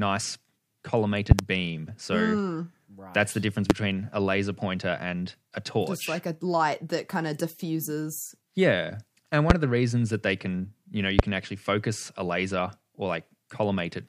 nice collimated beam. So mm. Right. That's the difference between a laser pointer and a torch. Just like a light that kind of diffuses. Yeah. And one of the reasons that they can, you know, you can actually focus a laser or like collimate it